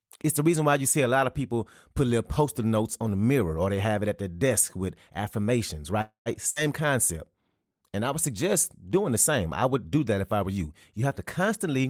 It's the reason why you see a lot of people put little post-it notes on the mirror or they have it at their desk with affirmations, right? Same concept. And I would suggest doing the same. I would do that if I were you. You have to constantly